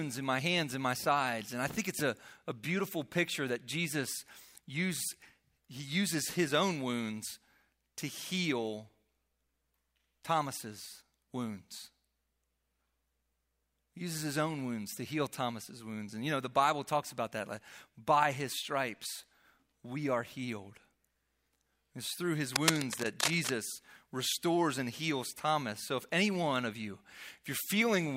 in my hands and my sides. And I think it's a, a beautiful picture that Jesus used he uses his own wounds to heal Thomas's wounds. He uses his own wounds to heal Thomas's wounds. And you know, the Bible talks about that. Like, By his stripes, we are healed. It's through his wounds that Jesus restores and heals Thomas. So, if any one of you, if you're feeling